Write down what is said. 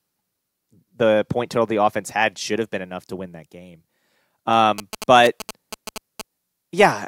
the point total the offense had should have been enough to win that game, um, but yeah,